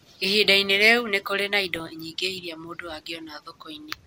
Ihinda-inĩ rĩu nĩ kũrĩ na indo nyingĩ iria mũndũ angĩona thoko-inĩ.